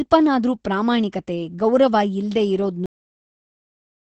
ಸ್ವಲ್ಪನಾದ್ರೂ ಪ್ರಾಮಾಣಿಕತೆ, ಗೌರವ ಇಲ್ದೇ ಇರೋದ್‌